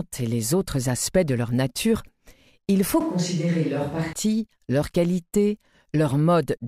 et les autres aspects de leur nature, il faut considérer leurs parties, leurs qualités, leur mode